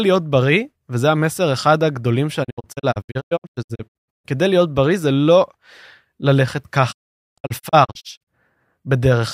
להיות בריא, וזה המסר אחד הגדולים שאני רוצה להעביר היום, שזה כדי להיות בריא זה לא ללכת ככה על פרש בדרך